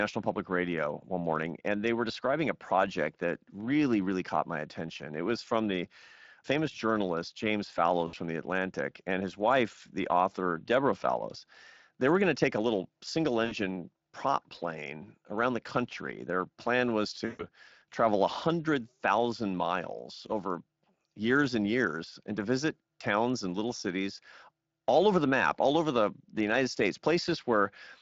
National Public Radio one morning, and they were describing a project that really, really caught my attention. It was from the famous journalist James Fallows from The Atlantic and his wife, the author Deborah Fallows. They were going to take a little single engine prop plane around the country. Their plan was to travel 100,000 miles over years and years and to visit towns and little cities all over the map, all over the, the United States, places where